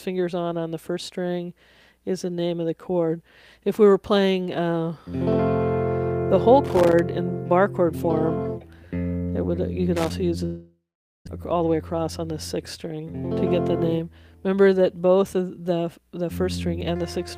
fingers on on the first string is the name of the chord. If we were playing uh, the whole chord in bar chord form, it would you could also use the all the way across on the sixth string to get the name. Remember that both the the first string and the sixth